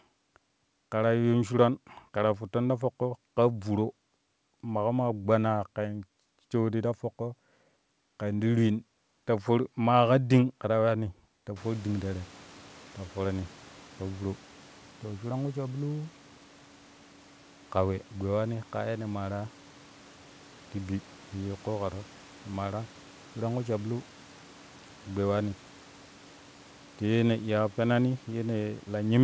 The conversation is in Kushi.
kɛ ta yuun shuran ke ta ta foƙƙo ja vure maƙo ma gbanaa ken shwi ti ta foƙƙo ken ti wreen ta for maa ka ɗing ke ta weyani ta for ɗing tere ta forani ka vuro ta shuran ku sabulu ka we gbe waani ka yene maraa ti bi ye ƙoƙaro ne maraa shuran ƙu sabulu gbe waani tee ne iya penani yene la nyimmina